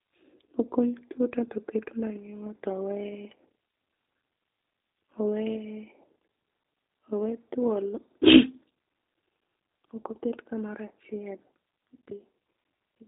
, okuny tuta toket manyiwa towe owe owe thuolo ok oket kumoro achiel iketo ti